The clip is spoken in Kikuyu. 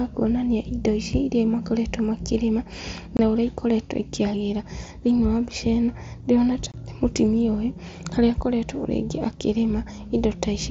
kũonania indo ici iria makoretwo makĩrima na ũrĩa ikoretwo ikĩagĩra. Thĩiniĩ wa mbica ĩno ndĩrona mũtumia ũyũ ũrĩa ũkoretwo rĩngĩ akĩrĩma indo ta ici